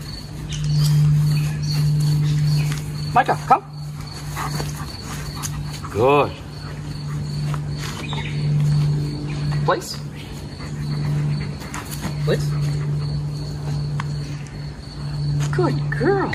Mika, come. Good. Place? Place? Good girl.